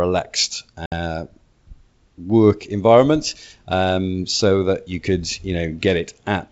relaxed uh, work environment, um, so that you could, you know, get it